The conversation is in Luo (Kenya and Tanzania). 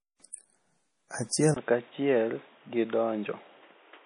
Achiel ka achiel gidonjo.